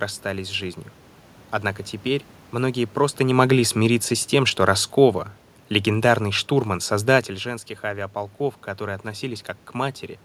расстались с жизнью. Однако теперь многие просто не могли смириться с тем, что Роскова, легендарный штурман, создатель женских авиаполков, которые относились как к матери,